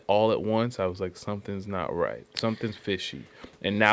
all at once i was like something's not right something's fishy and now